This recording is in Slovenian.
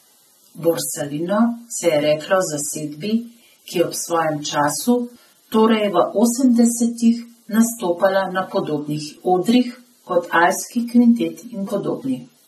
Borsalino se je reklo zasedbi, ki je ob svojem času, torej v osemdesetih, nastopala na podobnih odrih kot Alpski kvintet in podobni.